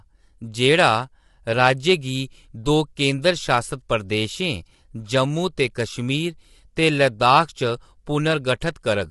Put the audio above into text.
जेह्‌‌ड़ा राज्य गी दो केंदर शासत प्रदेशें, जम्मू ते कश्मीर ते लद्दाख च पुनर्गठत करग।